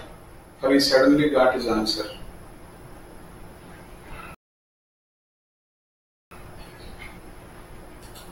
for he suddenly got his answer.